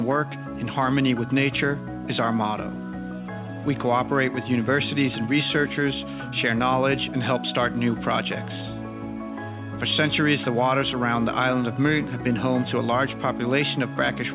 work in harmony with nature is our motto. We cooperate with universities and researchers, share knowledge, and help start new projects. For centuries, the waters around the island of Møn have been home to a large population of brackish